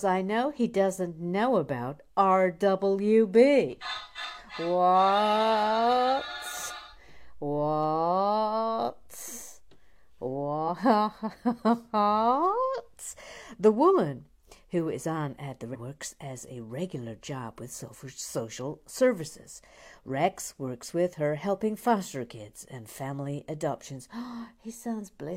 I know he doesn't know about RWB. What? What? What? The woman who is on at the radio station before me, works as a regular job with social services. Rex works with her helping foster kids and family adoptions. Oh, he sounds bliss